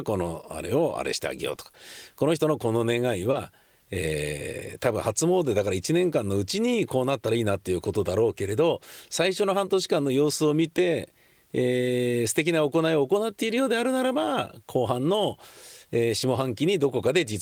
このあれをあれしてあげようとかこの人のこの願いは、えー、多分初詣だから1年間のうちにこうなったらいいなっていうことだろうけれど最初の半年間の様子を見て、えー、素敵な行いを行っているようであるならば後半の、えー、下半期にどこかで実